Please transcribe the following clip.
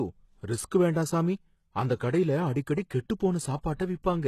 Risk வேண்டாம் சாமி, அந்தக் கடைல அடிக்கடி கெட்டுப்போன சாப்பாட்ட விப்பாங்க.